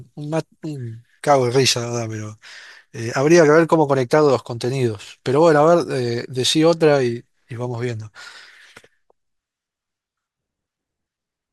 un, ma- un cago de risa, la verdad, pero eh, habría que ver cómo conectar los contenidos. Pero bueno, a ver, eh, decí otra y, y vamos viendo.